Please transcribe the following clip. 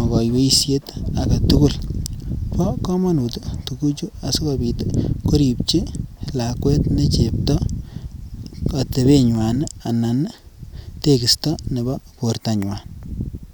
komakaiweisiet ake tugul, bo kamanut tuguchu asikobit koripchi lakwet ne chepto atebenywan ii anan tekisto nebo bortanywan.